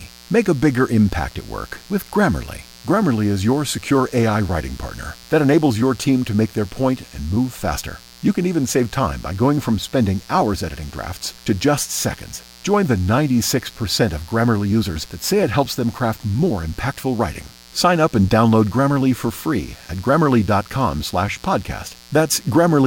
Make a bigger impact at work with Grammarly. Grammarly is your secure AI writing partner that enables your team to make their point and move faster. You can even save time by going from spending hours editing drafts to just seconds. Join the 96% of Grammarly users that say it helps them craft more impactful writing. Sign up and download Grammarly for free at grammarly.com slash podcast. That's